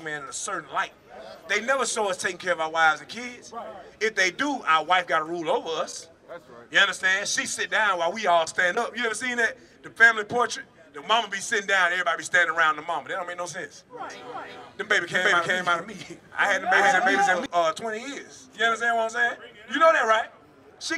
man in a certain light. They never show us taking care of our wives and kids. If they do, our wife got to rule over us. You understand? She sit down while we all stand up. You ever seen that? The family portrait? The mama be sitting down, everybody be standing around the mama. That don't make no sense. Right. Them baby came out of me. I had the babies in me for uh, 20 years. You understand what I'm saying? You know that, right? She